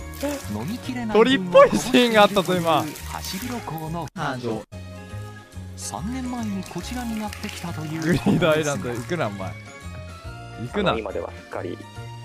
みきれない鳥っぽいシーンがあったぞ今ハシビロコの感情3年前にこちらにやってきたというグリードアイランド行くなお前行くな今ではすっかり